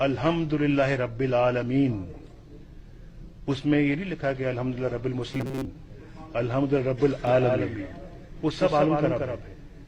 الحمد رب العالمین اس میں یہ نہیں لکھا کہ الحمد رب المسلمین الحمد رب العالمین وہ سب عالم کا رب ہے